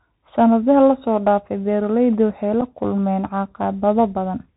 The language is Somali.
Sannadihii la soo dhaafay, beeralaydu waxay la kulmeen caqabado badan.